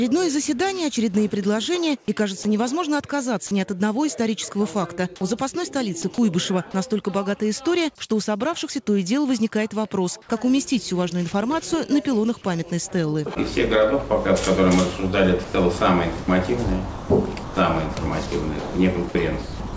Очередное заседание, очередные предложения, и, кажется, невозможно отказаться ни от одного исторического факта. У запасной столицы Куйбышева настолько богатая история, что у собравшихся то и дело возникает вопрос, как уместить всю важную информацию на пилонах памятной стеллы. Из всех городов, пока, с которыми мы обсуждали, эта стелла самая информативная, самая информативная, вне конкуренции.